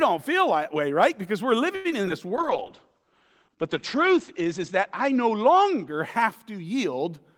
don't feel that way, right? Because we're living in this world. But the truth is, is that I no longer have to yield